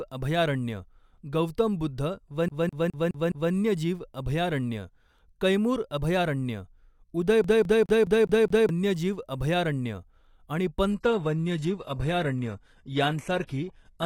अभयारण्य, गौतम बुद्ध वन्यजीव अभयारण्य, कैमूर अभयारण्य, उदयपूर वन्यजीव अभयारण्य आणि पंत वन्यजीव अभयारण्य यांसारखी